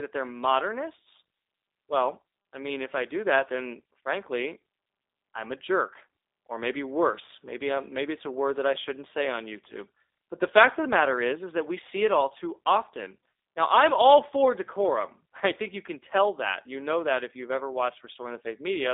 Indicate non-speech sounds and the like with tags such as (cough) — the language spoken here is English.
that they're modernists? Well, I mean, if I do that, then frankly, I'm a jerk, or maybe worse. Maybe I'm, maybe it's a word that I shouldn't say on YouTube. But the fact of the matter is, is that we see it all too often. Now, I'm all for decorum. (laughs) I think you can tell that. You know that if you've ever watched Restoring the Faith Media,